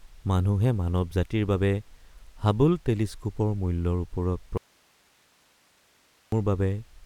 মানুহে মানৱ জাতিৰ বাবে হাবল টেলিস্কোপৰ মূল্যৰ ওপৰত মোৰ বাবে